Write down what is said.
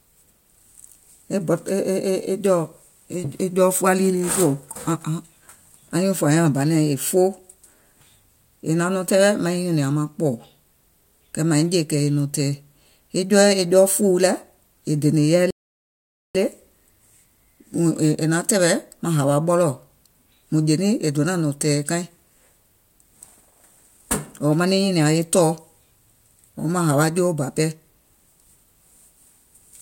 E bɔ e e e jɔ̀ɔ̀ e jɔɔ fua lii le, e jɔ̀ɔ̀ anyùuŋ fùà nyaŋ banàìŋ è foo, è naŋ nɔŋ tɛɛwɛ̀ maŋ niŋ nyùnìàŋ maŋ kpɔ̀ɔ̀ kɛ̀ mȧìŋ jè kɛ̀ è nɔ̀ŋ tɛ̀ɛ̀, e jɔɔ e jɔɔ fùùu lɛ̀ è dènèìŋ yɛi le, è è è naŋ tɛ̀ɛ̀wɛ̀ maŋ hàwa ɓɔlɔ̀ɔ̀, mùŋ jè niŋ è donȧŋ nɔ̀ŋ tɛ̀ɛ̀ kaiŋ ɔ̀ɔ̀ maŋ niŋ nyùnìàŋ e tɔ̀ɔ, ɔ̀ɔ̀ maŋ hàwa joo bà pɛɛ.